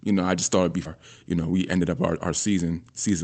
you know, I just thought it'd be fun our, you know, we ended up our, our season, season